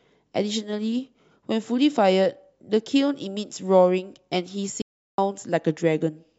additionally when fully fired the kiln emits roaring and hissing sounds like a dragon